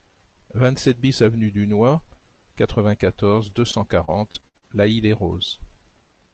vingt-sept BIS avenue Dunois, quatre-vingt-quatorze, deux cent quarante, L'Haÿ-les-Roses